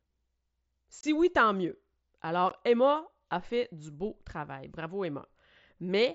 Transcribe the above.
Si oui, tant mieux. Alors, Emma a fait du beau travail. Bravo, Emma. Mais,